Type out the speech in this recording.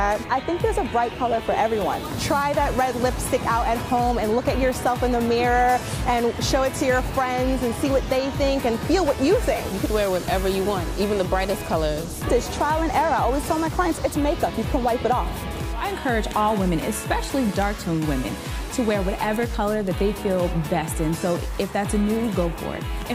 that. I think there's a bright color for everyone. Try that red lipstick out at home and look at yourself in the mirror and show it to your friends and see what they think and feel what you think. You can wear whatever you want, even the brightest colors. It's trial and error. I always tell my clients it's makeup. You can wipe it off. I encourage all women, especially dark-toned women, to wear whatever color that they feel best in. So if that's a nude, go for it.